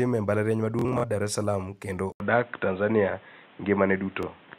e mbalariany maduong` mar Dar es Salaam kendo odak Tanzania ngima ne duto